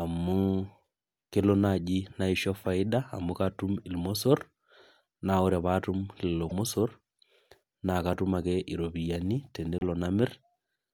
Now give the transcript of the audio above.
amu kelo naaji naisho faida natum ilbosor naa ore pee atum ilmosor naa katum ake iropiyiani,